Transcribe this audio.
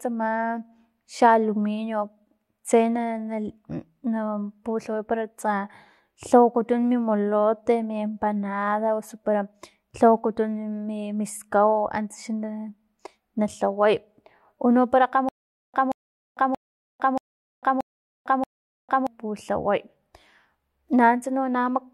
tsama xa aluminio tse na- na pulhaway para tsa lhawakutun mi molote, mi empanada osu para lhawakutun, mi miskawau antsa xa na nalhaway uno para kgama pulhaway nanuntsa na- nak